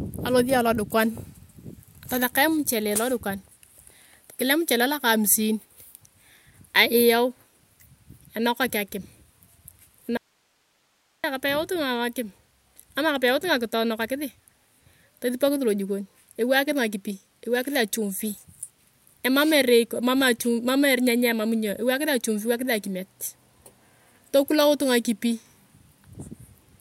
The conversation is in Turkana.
Alosi ayong lodukau, atasaka amuchele lodukan, atogiel emuchele loka amisin, enokak akim, enokak kapesi yautu akim, ama kapesi yautu nyakito enokasisi, atosipokisi lojikon ewakisi achumwi ewakisi akimiet, tokulout, tokulout ngakipo